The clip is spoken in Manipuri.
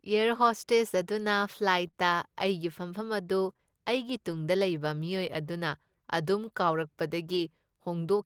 ꯑꯦꯌꯔ ꯍꯣꯁꯇꯦꯁ ꯑꯗꯨꯅ ꯐ꯭ꯂꯥꯏꯠꯇ ꯑꯩꯒꯤ ꯐꯝꯐꯝ ꯑꯗꯨ ꯑꯩꯒꯤ ꯇꯨꯡꯗ ꯂꯩꯕ ꯃꯤꯑꯣꯏ ꯑꯗꯨꯅ ꯑꯗꯨꯝ ꯀꯥꯎꯔꯛꯄꯗꯒꯤ